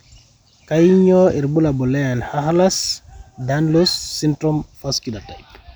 kanyioo irbulabol le Ehlers Danlos syndrome ,vasculer type?.